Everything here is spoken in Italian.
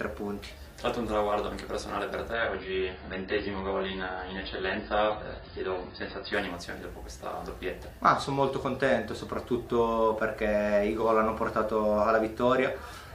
tre punti. Tra l'altro un traguardo anche personale per te, oggi ventesimo gol in, in eccellenza, eh, ti chiedo sensazioni, emozioni dopo questa doppietta. Ah, sono molto contento, soprattutto perché i gol hanno portato alla vittoria,